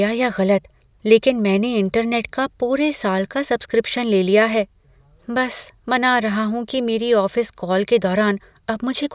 या गलत, लेकिन मैंने इंटरनेट का पूरे साल का सब्सक्रिप्शन ले लिया है, बस मना रहा हूँ कि मेरी ऑफिस कॉल के दौरान अब मुझे